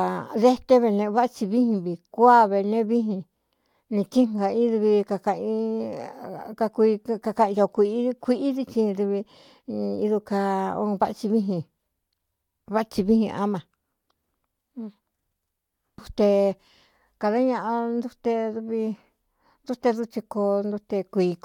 ddeté veneꞌu váꞌatsi víin vi kuáa vene víjin nī tɨn ga i dɨvi kikakaꞌin co kuꞌ kuīꞌi dií tsi v ídu kaa o váꞌsn vátsi víin á maekada ñaꞌa ntevindute dutsi koo ntute kuiī